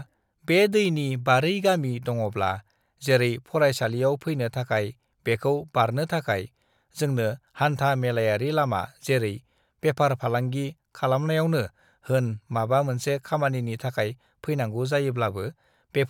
बे दैनि बारै गामि दङब्ला जेरै फरायसालियाव फैनाै थाखाय बेखाै बारनाे थाखाय जोंनो हान्था-मेलायारि लामा जेरै बेफार फालांगि खालामनायावनो होन माबा मोनसे खामानिनि थाखाय फैनांगौ जायोब्लाबो